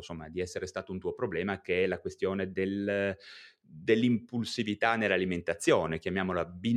insomma, di essere stato un tuo problema, che è la questione del, dell'impulsività nell'alimentazione, chiamiamola binge